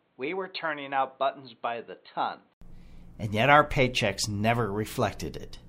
We were turning out buttons by the ton and yet our paychecks never reflected it.